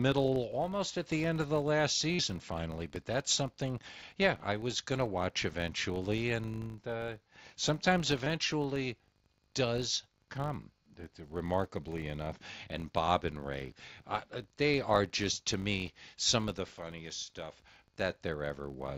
middle, almost at the end of the last season, finally. But that's something, yeah, I was going to watch eventually. And uh, sometimes eventually does come remarkably enough, and Bob and Ray. Uh, uh, they are just, to me, some of the funniest stuff that there ever was.